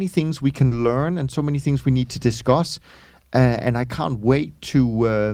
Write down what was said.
things we can learn and so many things we need to discuss, uh, and I can't wait to um,